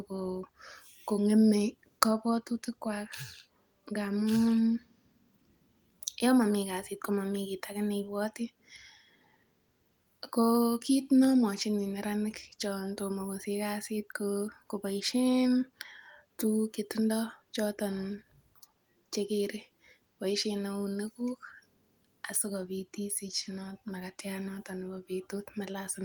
kongeme kobwotutikwak ngamun yoon momi kazit komomi kit age neibwoti ko kit neomwochini neranik chontom kosich kazit koboishen tuguk chetindo choton cheker boishen eunekuk asikopit isich makatiat notok nepo betut malasima